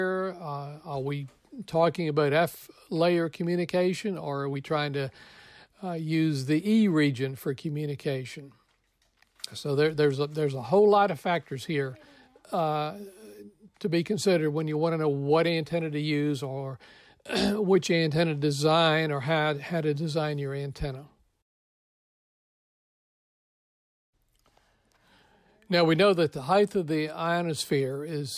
uh, are we talking about f layer communication or are we trying to uh, use the e region for communication so there, there's, a, there's a whole lot of factors here uh, to be considered when you want to know what antenna to use or which antenna design or how, how to design your antenna. Now we know that the height of the ionosphere is